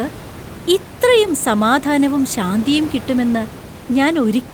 ഇത്രയും സമാധാനവും ശാന്തിയും കിട്ടുമെന്ന് ഞാൻ ഒരിക്കലും